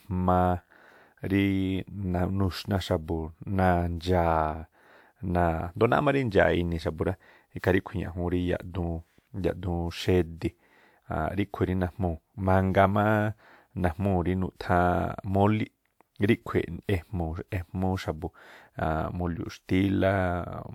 najmaa rí na nuxna xa̱bu̱ náa̱ ndxaa̱ ando̱o náá má ndxa̱a̱ ini̱ xa̱bu̱ rá, ikhaa ríꞌkhui̱ ̱ñajuunꞌ yaꞌduun xe̱di̱, ríꞌkhui̱ rí nájmúu̱ mangaa má najmúu̱ rí nutháa̱n molíꞌ, ríꞌkhui̱ ejmu̱u̱- ejmuuu xa̱bu̱ moliuu̱ꞌ xtílá,